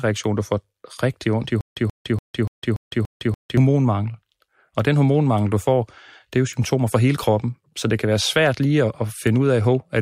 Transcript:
reaktion. Du får rigtig ondt i hormonmangel. Og den hormonmangel, du får, det er jo symptomer for hele kroppen. Så det kan være svært lige at, finde ud af, hov, er